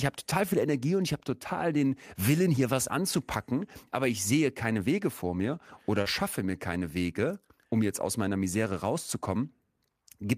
habe total viel Energie und ich habe total den Willen, hier was anzupacken, aber ich sehe keine Wege vor mir oder schaffe mir keine Wege, um jetzt aus meiner Misere rauszukommen, gibt